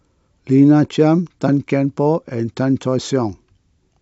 Lina Chiam Tan Kian Por and Chan Choy Siong